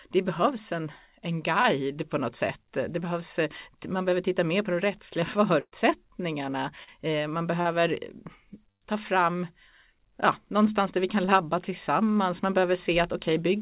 det behövs en en guide på något sätt. Det behövs, eh, man behöver titta mer på de rättsliga förutsättningarna. Eh, man behöver ta fram ja, någonstans där vi kan labba tillsammans. Man behöver se att okej, okay, bygger